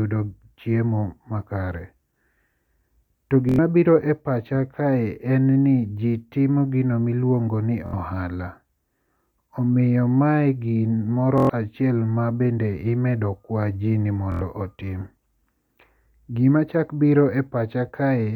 yudo chiemo makare. To gima biro e pacha kae en ni ji timo gino miluongo ni ohala. Omiyo mae gimoro achiel ma bende imedo kwa gini mondo otim. Gima chako biro e pacha kae